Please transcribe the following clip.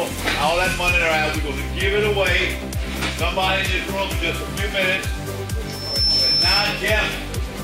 all that money there out. We're going to give it away. Somebody in this room just a few minutes. And not Jeff,